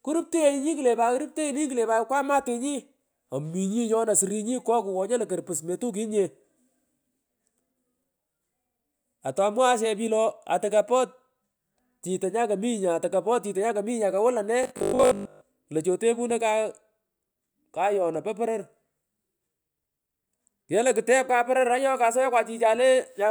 kurupteghunyi kle pat kurupteghunyi kle pat kwamatunyi omunyi nyona srunyi koo kwonyo lo korpus metukunyinye ngalan pich atomwa asyeh pich lo ooh atukopot atukopoch chito nyakomi yii iotepuno kayo otepuno kayona po poror ikelo ktep ka poror kasuwekwa chichay le nyapo